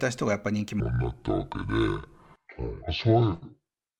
た人がやっぱ人気者になったわけで、はい、そういう